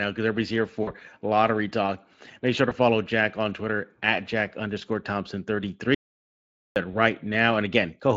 now, because everybody's here for lottery talk, make sure to follow Jack on Twitter at Jack underscore Thompson 33. that right now. And again, co